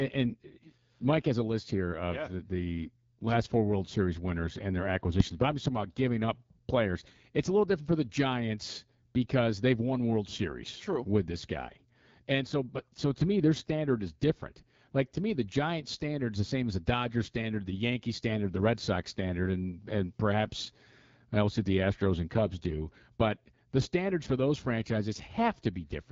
and, and Mike has a list here of yeah. the, the last four World Series winners and their acquisitions. But I'm just talking about giving up players. It's a little different for the Giants because they've won World Series True. with this guy. And so but so to me their standard is different. Like to me the Giants standard is the same as the Dodgers standard, the Yankee standard, the Red Sox standard and and perhaps I will see the Astros and Cubs do, but the standards for those franchises have to be different.